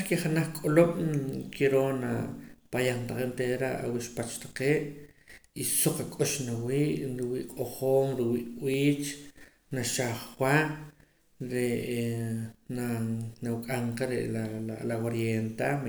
ke janaj k'ulub'm kiroo na payam taqee' onteera awuxpach taqee' y suq ak'ux nawii' nriwii' q'ojoom nriwii' b'iich naxajwa re'e na nawik'am qa la la awarieenta